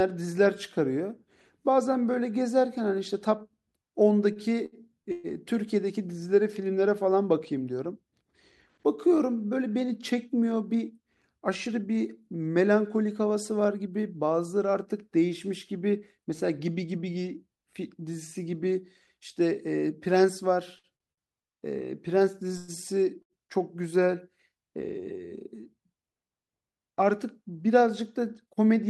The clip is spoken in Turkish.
diziler çıkarıyor. Bazen böyle gezerken hani işte Top on'daki e, Türkiye'deki dizilere, filmlere falan bakayım diyorum. Bakıyorum böyle beni çekmiyor bir aşırı bir melankolik havası var gibi. Bazıları artık değişmiş gibi. Mesela Gibi Gibi Gi- fi- dizisi gibi işte e, Prens var. E, Prens dizisi çok güzel. E, artık birazcık da komediye